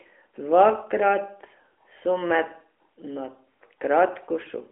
Dvakrat so me na kratko